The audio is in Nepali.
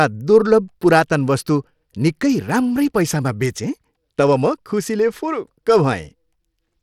दुर्लभ पुरातन वस्तु निकै राम्रै पैसामा बेचेँ तब म खुसीले फुरुक्क भएँ।